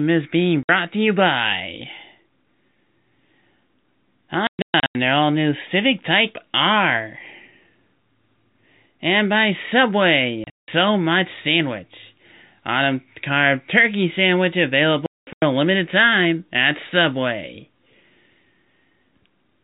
is being brought to you by Honda and their all new Civic Type R. And by Subway, so much sandwich. Autumn carved turkey sandwich available for a limited time at Subway.